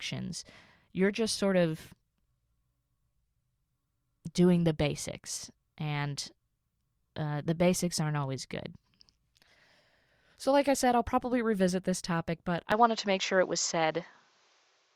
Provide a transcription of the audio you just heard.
actions. You're just sort of doing the basics, and uh, the basics aren't always good. So, like I said, I'll probably revisit this topic, but I wanted to make sure it was said,